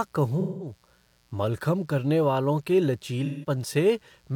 कहूँ, मलखंब करने वालों के लचीलेपन से